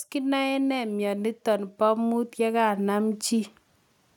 kinae nee mionitok poo muut yekanaam chii?